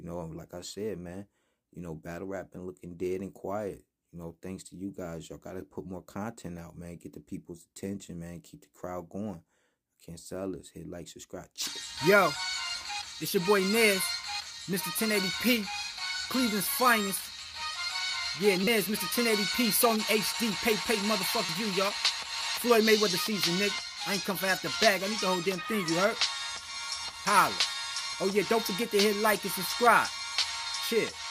know, like I said, man. You know, battle rap been looking dead and quiet. You know, thanks to you guys, y'all gotta put more content out, man. Get the people's attention, man. Keep the crowd going. I can't sell this. Hit like, subscribe. Yo. It's your boy Nez, Mr. 1080p, Cleveland's finest. Yeah, Nez, Mr. 1080p, Sony HD, pay, pay, motherfucker you, y'all. Floyd Mayweather season, nigga. I ain't come for half the bag. I need the whole damn thing, you heard? Holla. Oh yeah, don't forget to hit like and subscribe. Cheers.